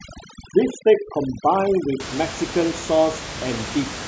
beef steak combined with Mexican sauce and dip